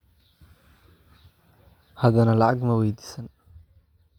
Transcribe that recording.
Haddana lacag ma weydiisan.